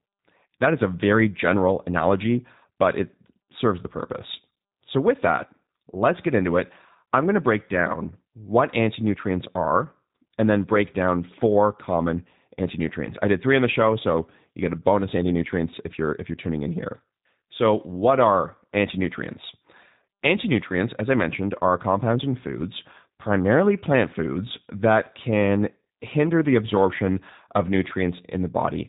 That is a very general analogy, but it serves the purpose. So, with that, let's get into it. I'm going to break down what anti nutrients are and then break down four common anti nutrients. I did three on the show, so you get a bonus anti nutrients if you're if you're tuning in here. So, what are anti-nutrients? Anti-nutrients, as I mentioned, are compounds in foods, primarily plant foods, that can hinder the absorption of nutrients in the body.